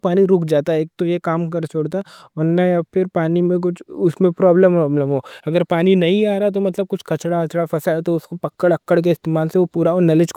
پانی رک جاتا، یہ کام کر چھوڑتا۔ ونہاں پھر پانی میں کچھ پرابلم ہو۔ اگر پانی نہیں آ رہا تو کچھ فس آیا، تو پکڑ اکڑ کے استعمال سے پورا نل